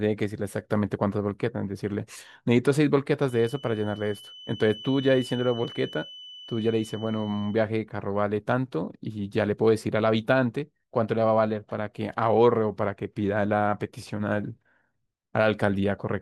tiene que decirle exactamente cuántas volquetas, decirle, necesito seis volquetas de eso para llenarle esto. Entonces tú ya diciendo la volqueta, tú ya le dices, bueno, un viaje de carro vale tanto y ya le puedo decir al habitante cuánto le va a valer para que ahorre o para que pida la petición al, a la alcaldía